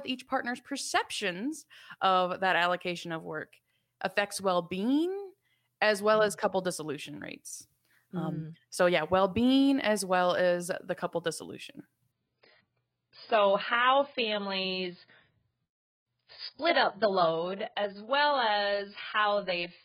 each partner's perceptions of that allocation of work, affects well being as well as couple dissolution rates. Um, mm. Um, so, yeah, well being as well as the couple dissolution. So, how families split up the load as well as how they